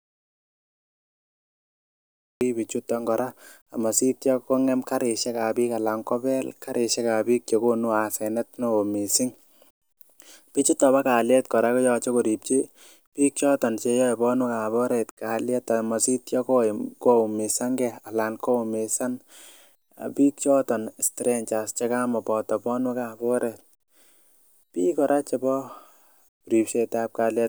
koriib bichuton kora amositya kong'em karisiek ab biik ana kobeel karisiek ab biik chekonu asenet neoo missing. Bichuton bo kalyet kora koyoche koripchi biik choton cheyoe bonwek ab oret kalyet amasitya koumisangee alan koumisan biik choton strangers chekamoboto bonwek ab oret. Biik kora chebo ripset ab kalyet